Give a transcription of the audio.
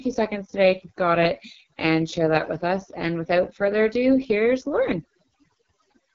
few seconds today if you've got it and share that with us. And without further ado, here's Lauren.